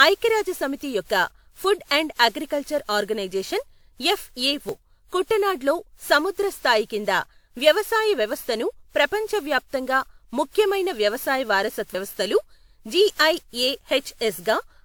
ఐక్యరాజ్యసమితి యొక్క Food and Agriculture Organization, FAO Kuttanad లో సముద్ర స్థాయి కింద వ్యవసాయ వ్యవస్థను ప్రపంచ వ్యాప్తంగా ముఖ్యమైన వ్యవసాయ వారసత్వ వ్యవస్థలు, జిఐఎహెచ్ఎస్గా